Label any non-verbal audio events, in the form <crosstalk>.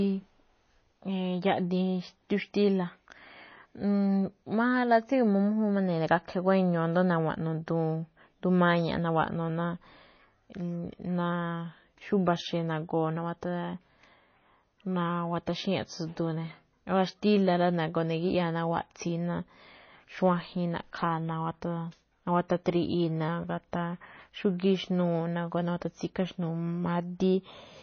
yaꞌdiin xndúu xtíla̱, <hesitation> tsígu̱ma mújúun ne̱, gakhe̱ guéño i̱ndo̱ó nawaꞌno̱ꞌ duun, duun maña̱ꞌ nawaꞌno̱ ná <hesitation> <noise> xúba̱ xe̱ nagoo nawataxíña̱ꞌ ná tsu̱du̱u̱ ne̱. Óra̱ xtíla̱ rá, nagoo na̱gíꞌyáa nawaꞌtsi̱i̱ ná xuajen na̱ꞌkha̱a̱ nawatatriꞌii̱ na̱ga̱taa xúgíí xnuu̱ nagoo natawatsikhá xnuu̱ madíí